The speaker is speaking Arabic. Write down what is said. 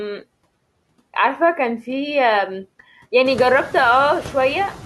عارفه كان في أم، يعني جربت اه شويه